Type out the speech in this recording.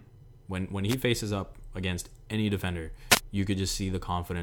When when he faces up against any defender, you could just see the confidence.